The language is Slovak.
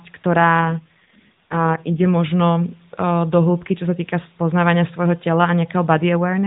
ktorá a ide možno do hĺbky, čo sa týka spoznávania svojho tela a nejakého body awareness,